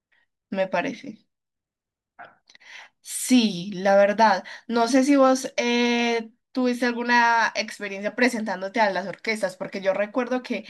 me parece. Sí, la verdad. No sé si vos eh, tuviste alguna experiencia presentándote a las orquestas, porque yo recuerdo que,